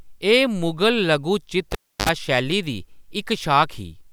एह्‌‌ मुगल लघु चित्तरकला शैली दी इक शाख ही ।